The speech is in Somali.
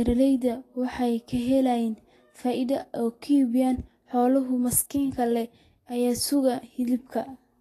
Beeralaydu waxay ka helaan faa�iido ay ku iibiyaan xoolaha miisaanka leh ee suuqa hilibka.